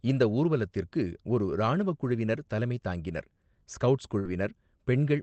இந்த ஊர்வலத்திற்கு ஒரு இராணுவ குழுவினர் தலைமை தாங்கினர், ஸ்கவுட்ஸ் குழுவினர், பெண்கள்